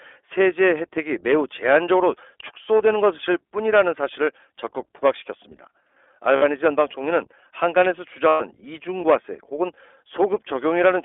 세제 혜택이 매우 제한적으로 축소되는 것일 뿐이라는 사실을 적극 부각시켰습니다. 알바니지 연방 총리는 한간에서 주장하는 이중과세 혹은 소급 적용이라는